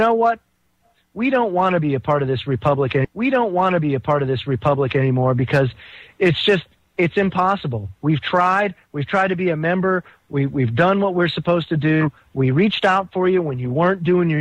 know what? We don't want to be a part of this republic anymore because it's just, it's impossible. We've tried. We've tried to be a member. We, we've done what we're supposed to do. We reached out for you when you weren't doing your